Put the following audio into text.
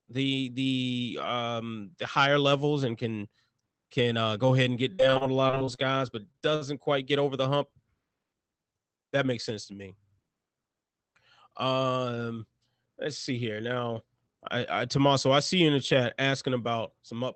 the the um the higher levels and can can uh, go ahead and get down with a lot of those guys, but doesn't quite get over the hump. That makes sense to me. Um, let's see here now. I, I Tommaso, I see you in the chat asking about some